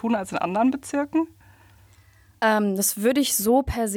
tun als in anderen Bezirken? Ähm, das würde ich so per se